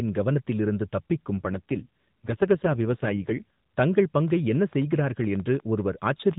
இன் கவனத்தில் இருந்து தப்பிக்கும் பணத்தில் கசகசா விவசாயிகள் தங்கள் பங்கை என்ன செய்கிறார்கள் என்று ஒருவர் ஆச்சிரியப்பட